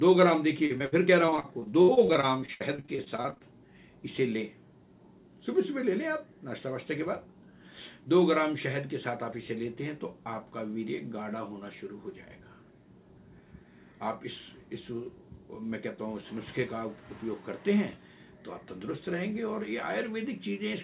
दो ग्राम देखिए मैं फिर कह रहा हूँ आपको दो ग्राम शहद के साथ इसे लें सुबह सुबह ले लें आप नाश्ता वाश्ता के बाद दो ग्राम शहद के साथ आप इसे लेते हैं तो आपका वीर गाढ़ा होना शुरू हो जाएगा आप इस इस मैं कहता हूँ इस नुस्खे का उपयोग करते हैं तो आप तंदुरुस्त रहेंगे और ये आयुर्वेदिक चीज़ें इसका